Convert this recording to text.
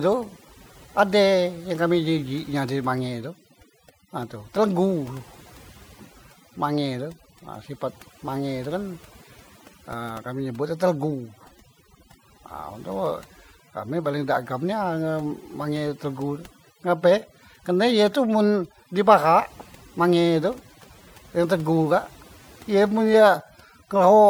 tu ade yang kami jijiknya dari mange tu ha tu, telegu mange tu, nah sipat mange tu kan nah kami nyebut e telegu, nah tu kami paling dak agam nia dengan mange telegu tu, ngape kerne ye tu mun dipahak mange tu ye telegu kak ye men ye kleho